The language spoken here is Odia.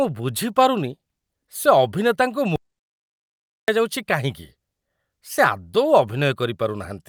ମୁଁ ବୁଝିପାରୁନି, ସେ ଅଭିନେତାଙ୍କୁ ଦିଆଯାଉଛି କାହିଁକି। ସେ ଆଦୌ ଅଭିନୟ କରିପାରୁନାହାଁନ୍ତି।